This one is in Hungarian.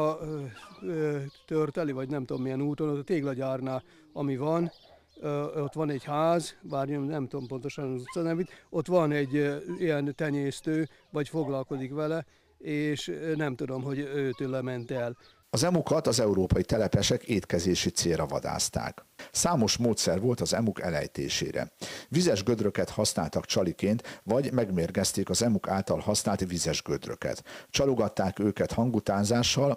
a ö, ö, törteli, vagy nem tudom milyen úton, ott a téglagyárnál, ami van, ott van egy ház, várjunk, nem tudom pontosan az utca nevét, ott van egy ilyen tenyésztő, vagy foglalkozik vele, és nem tudom, hogy őtől ment el. Az emukat az európai telepesek étkezési célra vadázták. Számos módszer volt az emuk elejtésére. Vizes gödröket használtak csaliként, vagy megmérgezték az emuk által használt vizes gödröket. Csalogatták őket hangutánzással,